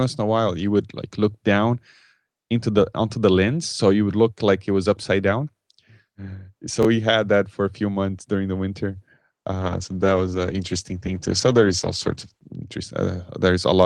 once in a while you would like look down into the onto the lens, so you would look like it was upside down. So we had that for a few months during the winter. Uh, so that was an interesting thing too. So there is all sorts of uh, there's a lot